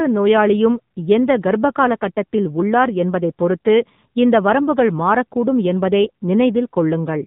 நோயாளியும் எந்த கர்ப்பகாலக் கட்டத்தில் உள்ளார் என்பதைப் பொறுத்து இந்த வரம்புகள் மாறக்கூடும் என்பதை நினைவில் கொள்ளுங்கள்.